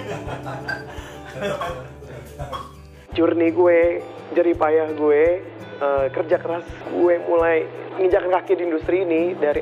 Journey gue jerih payah gue, uh, kerja keras gue mulai nginjak kaki di industri ini dari